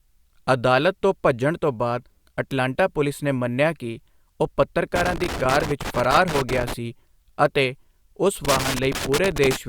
ਅਦਾਲਤ ਤੋਂ ਭੱਜਣ ਤੋਂ ਬਾਅਦ ਅਟਲਾਂਟਾ ਪੁਲਿਸ ਨੇ ਮੰਨਿਆ ਕਿ ਉਹ ਪੱਤਰਕਾਰਾਂ ਦੀ ਕਾਰ ਵਿੱਚ ਫਰਾਰ ਹੋ ਗਿਆ ਸੀ ਅਤੇ ਉਸ ਵਾਹਨ ਲਈ ਪੂਰੇ ਦੇਸ਼